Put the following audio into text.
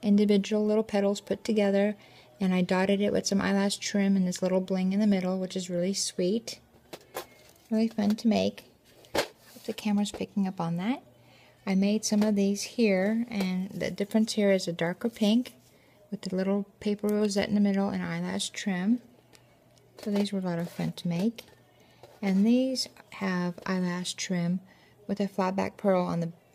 individual little petals put together and I dotted it with some eyelash trim and this little bling in the middle which is really sweet. Really fun to make. Hope the camera's picking up on that. I made some of these here and the difference here is a darker pink with the little paper rosette in the middle and eyelash trim. So these were a lot of fun to make. And these have eyelash trim with a flat back pearl on the